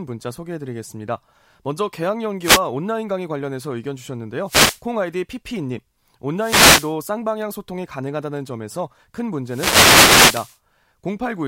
문자 소개해드리겠습니다. 먼저 개학 연기와 온라인 강의 관련해서 의견 주셨는데요. 콩 아이디 피피이님, 온라인 강의도 쌍방향 소통이 가능하다는 점에서 큰 문제는 없다고 봅니다. 0891님,